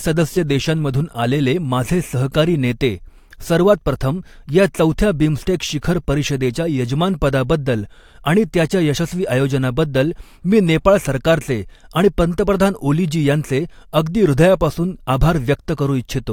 सदस्य देशांमधून आलेले माझे सहकारी नेते, सर्वात प्रथम या चौथ्या बिमस्टेक शिखर परिषदेच्या यजमानपदाबद्दल आणि त्याच्या यशस्वी आयोजनाबद्दल मी नेपाळ सरकारचे आणि पंतप्रधान ओली जी यांचे अगदी ह़ृदयापासून आभार व्यक्त करू इच्छितो.